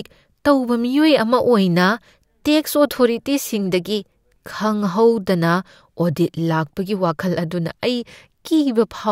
ꯇꯧꯕ ꯃꯤꯑꯣꯏ ꯑꯃ ꯑꯣꯏꯅ, ꯇꯦꯛꯁ ꯑꯣꯊꯣꯔꯤꯇꯤꯁꯤꯡꯗꯒꯤ ꯈꯪꯍꯧꯗꯅ ꯑꯣꯗꯤꯠ ꯂꯥꯛꯄꯒꯤ ꯋꯥꯈꯜ ꯑꯗꯨꯅ ꯑꯩ ꯀꯤꯕ